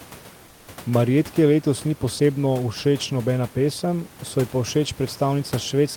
Marjetki letos ni posebno všeč nobena pesem, so ji pa všeč predstavnica Švedska,